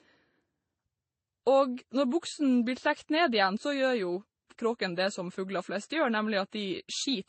Og når buksene blir trekt ned igjen så gjør jo kråkene det som fulger flest gjør, nemlig at de skiter